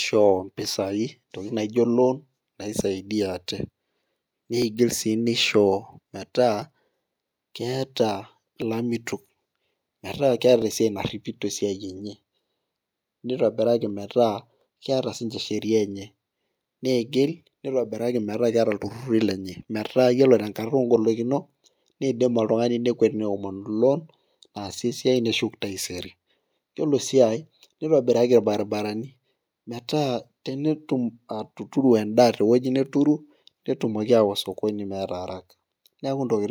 aishoo mpisai ntokitin naijo loan naisaidia. neidim sii nisho metaa, keeta ilamitok, metaa keeta esiai naripito esiai enye. nitobiraki metaa keeta sii ninche sheria enye. neigil, nitobiraki metaa keeta iltururi lenye. metaa ore tenkata oogolikinot neidim oltungani nekuet neomonu loan naasie esiai neshuku taaisere. iyiolo sii ae nitobiraki irbaribarani, metaa. tenidim atuturu edaa te wueji neturu, netumoki s aawa sokoni meeta araka. neeku intokitin